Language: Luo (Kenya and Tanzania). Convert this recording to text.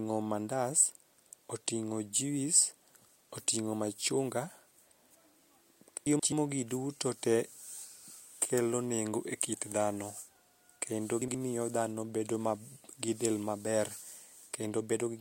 mandas, oting'o juis, oting'o machunga. Chiemo gi duto tee kelo nengo ekit dhano kendo gimiyo dhano bedo mab gidel maber kendo bedo gi